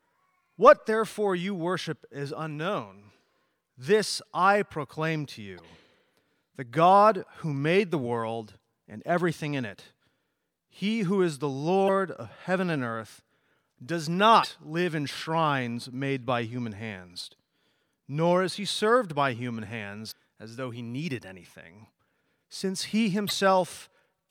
What therefore you worship is unknown. This I proclaim to you the God who made the world and everything in it, he who is the Lord of heaven and earth, does not live in shrines made by human hands, nor is he served by human hands as though he needed anything, since he himself